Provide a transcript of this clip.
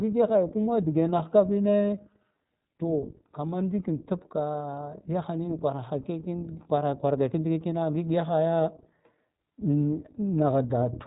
ngik yaghaya kuma dge naghkarine to kaman ndika tibka yaghanina kwaraghakakin kwara kwargaka ngig yaghaya nagh da